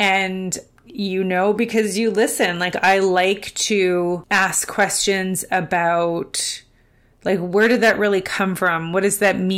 And you know, because you listen, like I like to ask questions about, like, where did that really come from? What does that